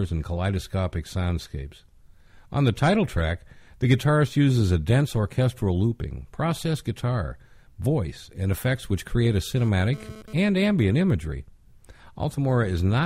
and kaleidoscopic soundscapes. On the title track, the guitarist uses a dense orchestral looping, processed guitar, voice, and effects which create a cinematic and ambient imagery. Altamura is not